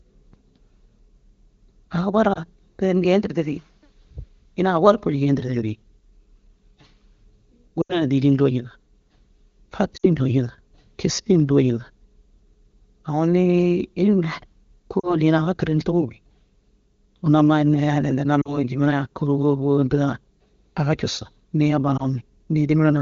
aga barra tinta ini geentirde bêi ini awa kûro geentirde na bêi. na dîri lojintu fatiri na lojintu kisiri na lojintu awoni ini mire kôoli ini aga kirigire tômuru bêi. Unnu amma i unnu harayintinna hinnoo amma jamena kii wôwou ntiga aga cussu nii amma nau ni nii abba nau ni nii dîmira nau